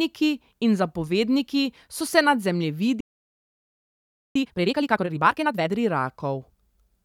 in zapovedniki so se nad zemljevidi prerekali kakor ribarke nad vedri rakov.